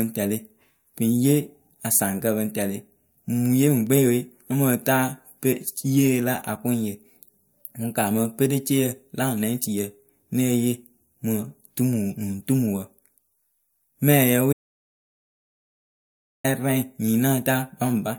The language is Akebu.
tɛlɩ pɨŋ yee asaŋkǝ pɨŋ tɛlɩ Nunuŋye ŋwɨkpe we ŋ mɨ ta pere yiyeeye la akʊŋyǝ ŋwɨ kaamɨ pereceeyǝ lanɛŋ tuiyǝ née yee. mɨ dumu nuŋtumuwǝ mɛɛyǝ we kɛɛrɛŋ nyii náa taa baŋba